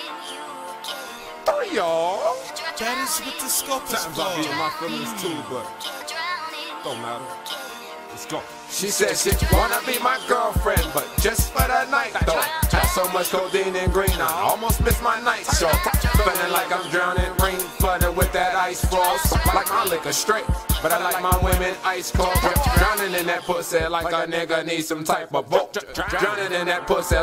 Oh, y'all. That is what the scope is for. Sometimes I my feelings too, but don't matter. Let's go. She said she wanna be my girlfriend, but just for the night though. Got so much codeine and green, I almost missed my night show. Feeling like I'm drowning, rain flooded with that ice frost. Like my liquor straight, but I like my women ice cold. Drowning in that pussy like a nigga needs some type of boat. Drowning in that pussy